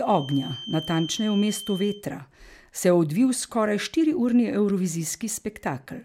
ognja, natančneje v mestu vetra, se je odvil skoraj štiriurni evrovizijski spektakel.